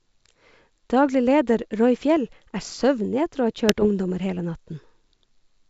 Daglig leder Roy Fjeld er søvnig etter å ha kjørt ungdommer hele natten.